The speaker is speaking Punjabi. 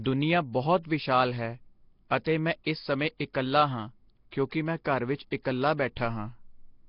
ਦੁਨੀਆ ਬਹੁਤ ਵਿਸ਼ਾਲ ਹੈ ਅਤੇ ਮੈਂ ਇਸ ਸਮੇਂ ਇਕੱਲਾ ਹਾਂ ਕਿਉਂਕਿ ਮੈਂ ਘਰ ਵਿਚ ਇਕੱਲਾ ਬੈਠਾ ਹਾਂ।